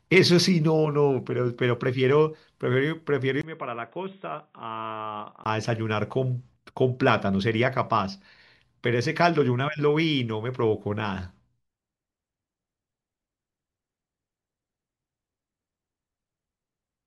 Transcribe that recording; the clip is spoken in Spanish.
Eso sí, no, no, pero, pero prefiero, prefiero, prefiero irme para la costa a, a desayunar con, con plátano, sería capaz. Pero ese caldo yo una vez lo vi y no me provocó nada.